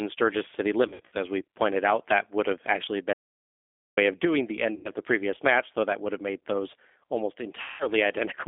Sturgis city limits. As we pointed out, that would have actually been way of doing the ending of the previous match, though that would have made those almost entirely identical